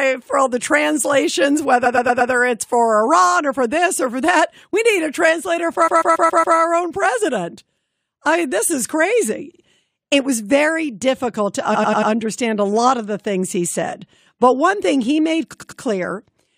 I for all the translations, whether it's for Iran or for this or for that, we need a translator for our own president. I this is crazy. It was very difficult to understand a lot of the things he said. But one thing he made clear